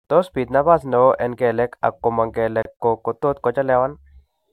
Tot kobit napas neo en kelek ak komang' kelek ko tot kochelewan